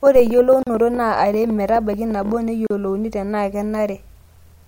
Ore eyolounoto naa are metabaiki nabo neyiolouni tenaa kenare